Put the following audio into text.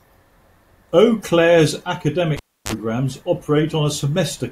Eau Claire's academic programs operate on a semester